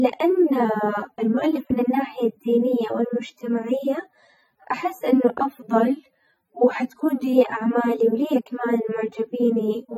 لان المؤلف من الناحية الدينية والمجتمعية احس انه افضل، وحتكون لي اعمالي، ولي كمان معجبيني